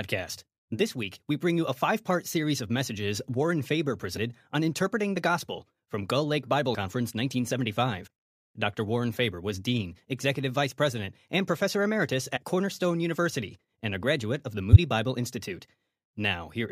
podcast. This week, we bring you a five part series of messages Warren Faber presented on interpreting the gospel from Gull Lake Bible Conference 1975. Dr. Warren Faber was Dean, Executive Vice President, and Professor Emeritus at Cornerstone University and a graduate of the Moody Bible Institute. Now, here